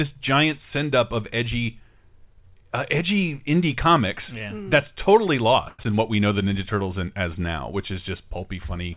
this giant send up of edgy. Uh, edgy indie comics yeah. mm. that's totally lost in what we know the Ninja Turtles in, as now, which is just pulpy, funny